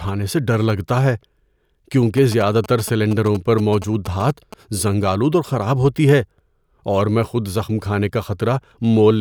اٹھانے سے ڈر لگتا ہے کیونکہ زیادہ تر سلنڈروں پر موجود دھات زنگ آلود اور خراب ہوتی ہے اور میں خود زخم کھانے کا خطرہ مول